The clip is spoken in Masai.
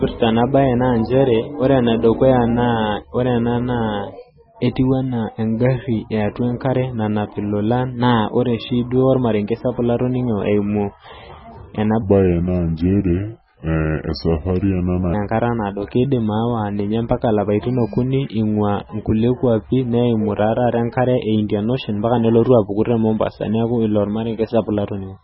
naipirta ena baye naa nchere, wore ene dukuya naa wore ena naa etiui ena engarii eatua nkare nanap ilolan. Naa wore oshi duo olmarenge sapuk latoningo eimu ena baye naa nchere, esafari ena naya enkata naado. Kiindim aawa ninye ambaka ilapaitin okuni ingua inkulie kuapin, neimu taa taata enkare ee Indian ocean ambaka nelotu apuku te Mombasa. Neeku ilo olmarenge sapuk latoningo.